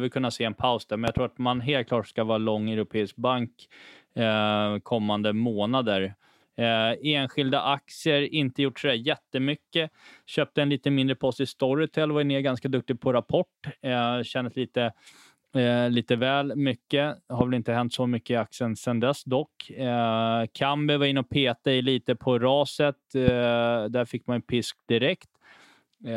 vi kunna se en paus där. Men jag tror att man helt klart ska vara lång europeisk bank eh, kommande månader. Eh, enskilda aktier, inte gjort så jättemycket. Köpte en lite mindre post i Storytel, var ner ganska duktig på rapport. Eh, kändes lite Eh, lite väl mycket. Har väl inte hänt så mycket i aktien sedan dess dock. Eh, Kambi var inne och petade lite på raset. Eh, där fick man en pisk direkt.